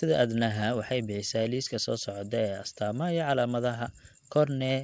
aDdanaha waxay bixisaa liiska soo socda ee astamaha iyo calaamadaha Cone